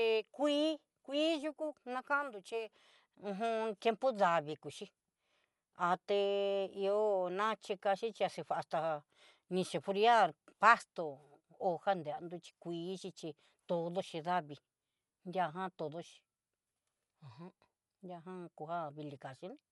kuiin kuiin yukú nakando chí, uj tiempi davii kuchí até ihó nachi kachitiá xhí asta mi sefriar pasto, hoja nri xhi kuii xhi xhichi todo xhi davii nrijan todo xhí ajan ñakonga vili kaxhi ní.